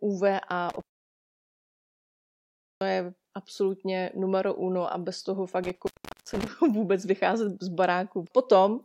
UVA je absolutně numero uno a bez toho fakt vůbec vycházet z baráku. Potom